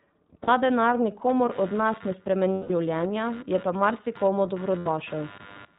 Ta denar nikomur od nas ne spremeni življenja, je pa marsikomu dobrodošel.